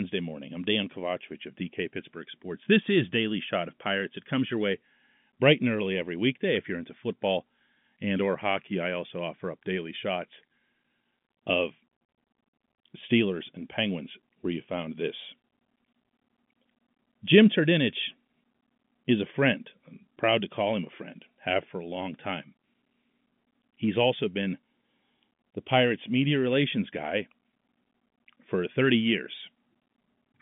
Wednesday morning. I'm Dejan Kovacevic of DK Pittsburgh Sports. This is Daily Shot of Pirates. It comes your way bright and early every weekday if you're into football and or hockey. I also offer up daily shots of Steelers and Penguins where you found this. Jim Trdinich is a friend. I'm proud to call him a friend. Have for a long time. He's also been the Pirates media relations guy for 30 years.